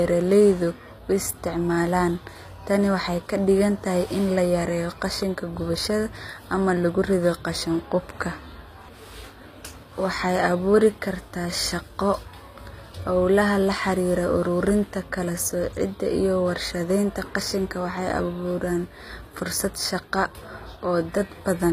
beeraleydu usiticmalaan. Tani waxey kadigantahy in layareeyo qashinka gubashada ama laguridho qashin qubka. Waxey abuuri karta shaqo howlaha laxariiro uruurinta kalasoocida iyo warshadeenta qashinka waxey aburaan fursad shaqa oo dad badhan